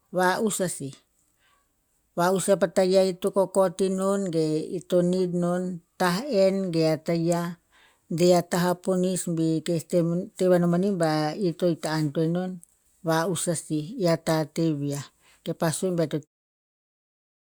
va'us a sih. Va'us a taia i to kokot inon ge ito need non, tah enn ge a taia. Deh a tah ponis be te keh te veh non mani ba ito ita antoen non, va'us a sih i a tateh viah. Keh pa sue ba eh to teh vareh po oeh.